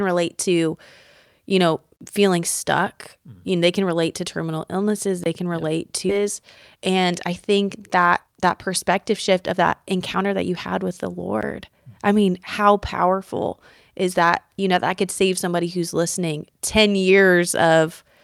relate to you know, feeling stuck. Mm. You know, they can relate to terminal illnesses, they can relate to illnesses, and I think that that perspective shift of that encounter that you had with the Lord. I mean, how powerful is that? You know, that could save somebody who's listening 10 years of